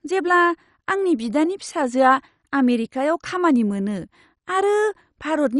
जेब्ला आंनि बिदानि फिसाजोआ आमेरिकायाव खामानि मोनो आरो भारतनिफ्राय